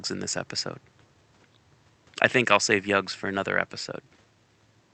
in this episode. I think I'll save Yugs for another episode.